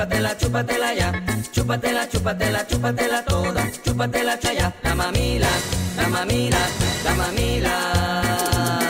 chúpatela, chúpatela ya, chúpatela, chúpatela, chúpatela toda, chúpatela, ya, la mamila, la mamila, la mamila.